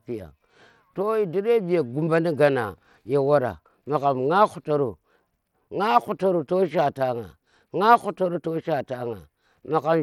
lafiya, toyi direbe goma nii gana ya wara magham nga hutoro, nga huturo to shata nga, nga hutoro to shata nga magham